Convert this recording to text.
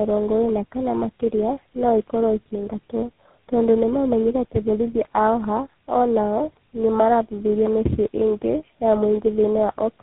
mĩrongo ĩna kana makĩria no ikorũo ikĩingatwo, tondũ nĩ mamenyire atĩ borithi a OHA o nao nĩ marathuthuria mĩciĩ ĩngĩ ya mũingĩ thĩinĩ wa